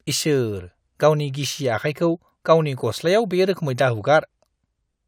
इसोर। गावनि गिसि आखायखौ गावनि गस्लाायाव बे रोखोमै दाहुगार।